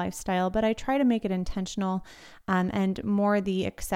lifestyle, but I try to make it intentional um, and more the exception